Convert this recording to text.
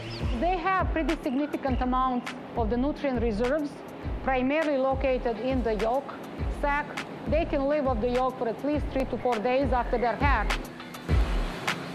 They have pretty significant amounts of the nutrient reserves, primarily located in the yolk sac. They can live off the yolk for at least three to four days after they're hatched.